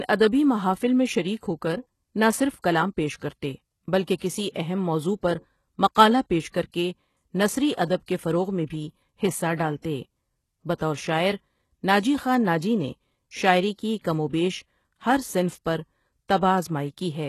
ادبی محافل میں شریک ہوکر نہ صرف کلام پیش کرتے بلکہ کسی اہم موضوغ پر مقالہ پیش کرکے نثری ادب کے فروع میں بھی حصہ ڈالتے بطور شاعر ناجی خان ناجی نے شاعری کی کم وبیش ہر صنف پر طبع ازمائ کی ہے ۔